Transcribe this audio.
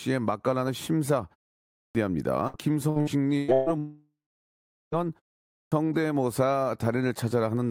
맛깔나는 심사 기대합니다. 김성식 님, 오늘은 기다리던 성대모사 달인을 찾아라 하는